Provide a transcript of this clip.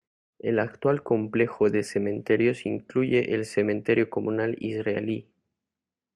El actual complejo de cementerios incluye el Cementerio Comunal Israelí.